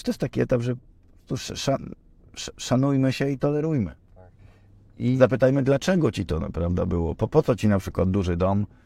to jest taki etap, że szan, szanujmy się i tolerujmy. I zapytajmy, dlaczego ci to naprawdę było? Po, po co ci na przykład duży dom?